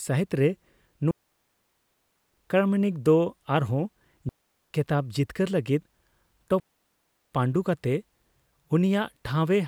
ᱥᱟᱦᱤᱛᱨᱮ, ᱱᱚᱣᱟ ᱠᱨᱟᱢᱱᱤᱠ ᱫᱚ, ᱟᱨᱦᱚᱸ ᱠᱷᱮᱛᱟᱵᱽ ᱡᱤᱛᱠᱟᱹᱨ ᱞᱟᱹᱜᱤᱫ, ᱯᱟᱹᱰᱩ ᱠᱟᱛᱮ ᱩᱱᱤᱭᱟᱜ ᱴᱷᱟᱣ ᱮ